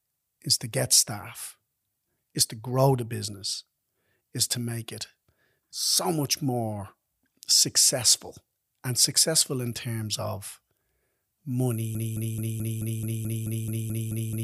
is to get staff, is to grow the business, is to make it so much more successful and successful in terms of money